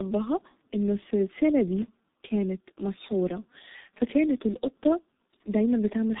حظها إن السلسلة دي كانت مسحورة فكانت القطة دايما بتعمل